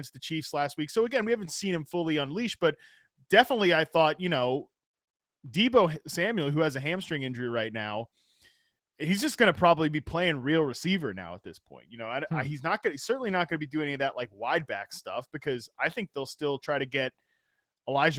the Chiefs last week. So again, we haven't seen him fully unleashed, but definitely I thought, you know, Deebo Samuel who has a hamstring injury right now, he's just going to probably be playing real receiver now at this point. You know, I, I, hmm. he's not going he's certainly not going to be doing any of that like wide back stuff because I think they'll still try to get Elijah